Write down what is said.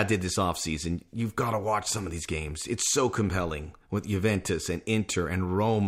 did this offseason. You've got to watch some of these games. It's so compelling with Juventus and Inter and Roma